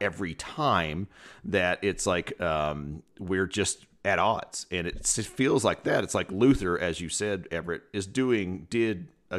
every time that it's like um, we're just at odds. And it feels like that. It's like Luther, as you said, Everett, is doing, did a